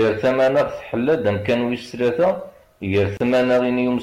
tamanaɣt tḥella-d amkan wis tlata gar tmanaɣin yumsen